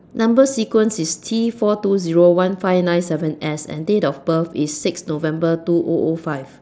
Number sequence IS T four two Zero one five nine seven S and Date of birth IS six November two O O five